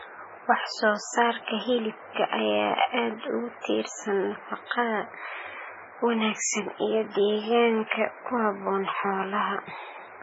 Wax soo saarka hilibka ayaa aad ugu tiirsan nafaqada wanaagsan iyo deegaanka ku habboon xoolaha.